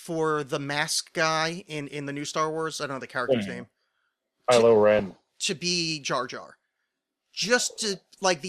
for the mask guy in in the new Star Wars, I don't know the character's mm. name. Kylo Ren. To be Jar Jar. Just to like the